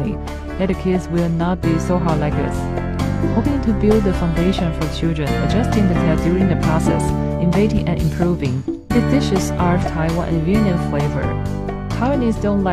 That the kids will not be so hard like us. Hoping to build the foundation for children, adjusting the taste during the process, inventing and improving. These dishes are Taiwan and Vietnam flavor. Taiwanese don't